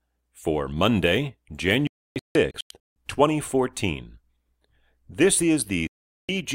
for Monday, January 6th, 2014. This is the BGG